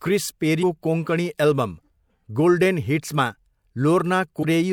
Chris पेरीको Konkani album golden हिट्समा Lorna